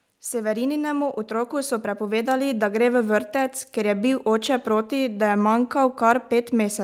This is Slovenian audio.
Severininemu otroku so prepovedali, da gre v vrtec, ker je bil oče proti, da je manjkal kar pet